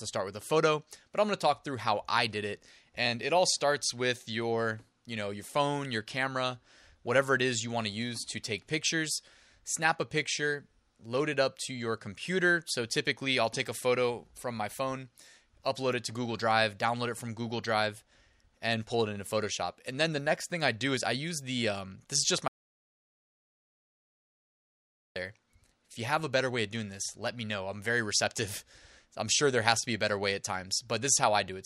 to start with a photo, but I'm going to talk through how I did it. And it all starts with your you know, your phone, your camera, whatever it is you want to use to take pictures, snap a picture, load it up to your computer. So typically, I'll take a photo from my phone, upload it to Google Drive, download it from Google Drive, and pull it into Photoshop. And then the next thing I do is I use the, um, this is just my there, if you have a better way of doing this, let me know. I'm very receptive. I'm sure there has to be a better way at times, but this is how I do it.